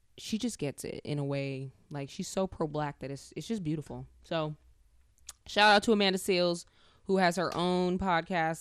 she just gets it in a way like she's so pro black that it's it's just beautiful. So shout out to Amanda Seales who has her own podcast